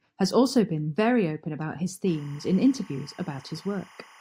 has also been very open about his themes in interviews about his work.